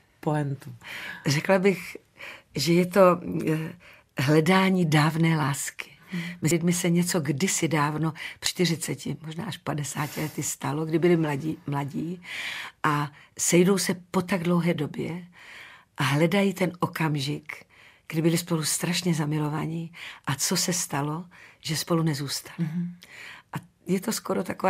poentu? Řekla bych, že je to eh, hledání dávné lásky. Hmm. Mezi lidmi se něco kdysi dávno před 40, možná až 50 lety stalo, kdy byli mladí, mladí a sejdou se po tak dlouhé době a hledají ten okamžik, kdy byli spolu strašně zamilovaní a co se stalo, že spolu nezůstali. Mm-hmm je to skoro taková